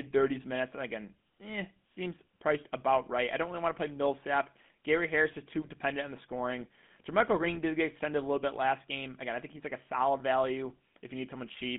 30s minutes. And again, eh, seems priced about right. I don't really want to play Millsap. Gary Harris is too dependent on the scoring. JaMychal Green did get extended a little bit last game. Again, I think he's like a solid value if you need someone cheap.